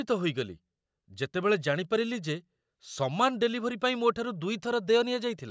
ହୋଇଗଲି, ଯେତେବେଳେ ଜାଣିପାରିଲି ଯେ ସମାନ ଡେଲିଭରୀ ପାଇଁ ମୋ'ଠାରୁ ଦୁଇଥର ଦେୟ ନିଆଯାଇଥିଲା!